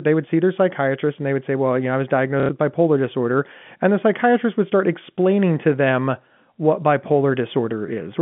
they would see their psychiatrist and they would say, Well, you know, I was diagnosed with bipolar disorder. And the psychiatrist would start explaining to them what bipolar disorder is,